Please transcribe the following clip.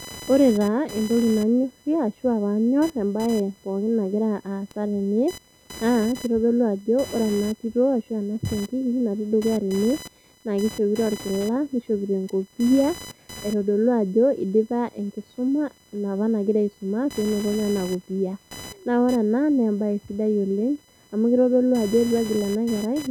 Ore taa entoki nanyorie ashuaa panyor entoki nagira aasa tene naa kitodolu ajo ore ena tito ashua ena siankiki natii dukuya tene naa kishopito orkila, nishopito enkopia aitodolu ajo indipa enkisuma ina apa nagira isuma penoto ena opiya. Naa ore ena naa embae sidai oleng amu kitodolu ajo eitu egil ena kerai